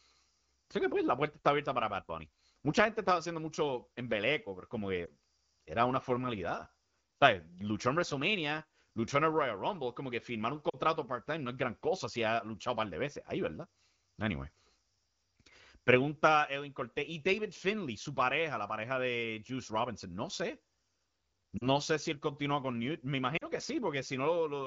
sé que pues la puerta está abierta para Bad Bunny. Mucha gente estaba haciendo mucho embeleco, pero como que era una formalidad. ¿Sabes? Luchó en WrestleMania, luchó en el Royal Rumble, como que firmar un contrato part-time no es gran cosa si ha luchado un par de veces. Ahí, ¿verdad? Anyway. Pregunta Edwin Cortés. Y David Finley, su pareja, la pareja de Juice Robinson. No sé. No sé si él continúa con New Me imagino que sí, porque si no lo,